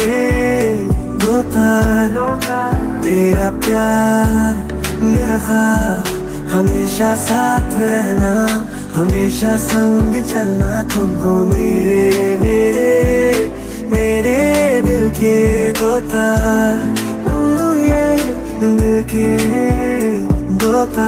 दोता तेरा प्यार हमेशा साथ रहना हमेशा संग चलना तुमको मेरे मेरे मेरे दिल के दोता दिल के दोता